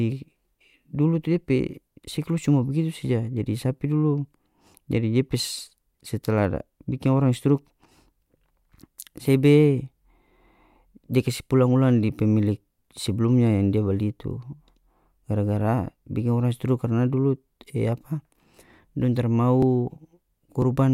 jadi dulu tu depe siklus cuma begitu saja jadi sapi dulu jadi dia pe setelah bikin orang struk sebe dia kase pulang ulang di pemilik sebelumnya yang dia bali tu gara-gara bikin orang struk karna dulu e apa dong tara mau kurban